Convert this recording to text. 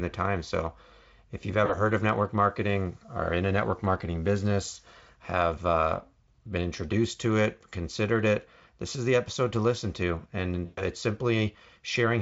the time. So if you've ever heard of network marketing, are in a network marketing business, have uh, been introduced to it, considered it, this is the episode to listen to. And it's simply sharing